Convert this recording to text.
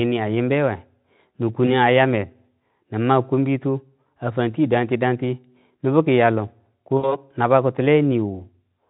ni a yimbe we ni kune a yame nima kumbitu fantiyu dangti dangti nibu ki yalu ko naba kitule niwu